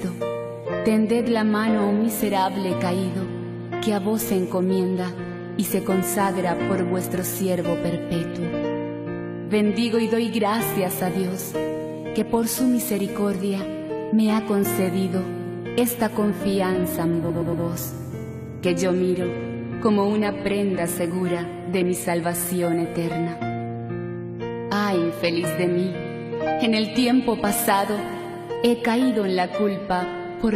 Tended la mano, oh miserable caído, que a vos se encomienda y se consagra por vuestro siervo perpetuo. Bendigo y doy gracias a Dios, que por su misericordia me ha concedido esta confianza en vos, que yo miro como una prenda segura de mi salvación eterna. ¡Ay, infeliz de mí, en el tiempo pasado he caído en la culpa por